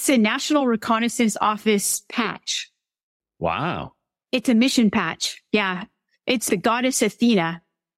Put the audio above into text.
the National Reconnaissance Office patch. Wow. It's a mission patch. Yeah. It's the goddess Athena.